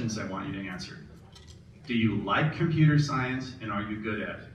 I want you to answer. Do you like computer science, and are you good at it?